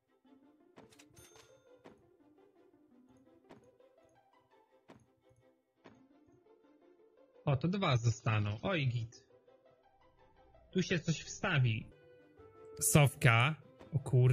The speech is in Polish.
O, to dwa zostaną. Oj, git. Tu się coś wstawi. Sowka. O kurwa.